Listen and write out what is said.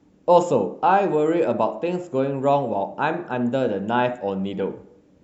also I worry about things going wrong while I'm under the knife or needle